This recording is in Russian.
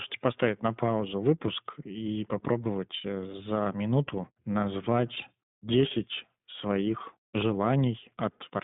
поставить на паузу выпуск и попробовать э, за минуту назвать 10 своих желаний от